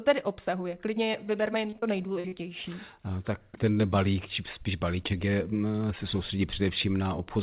tedy obsahuje? Klidně vyberme jen to nejdůležitější. Tak ten balík, či spíš balíček, je, se soustředí především na obchod